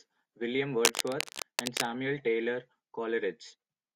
William Wordsworth and Samuel Taylor Coleridge.